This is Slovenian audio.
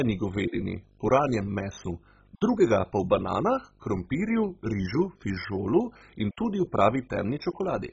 govedini, puranjem mesu, drugega pa v bananah, krompirju, rižu, fižolu in tudi v pravi temni čokoladi.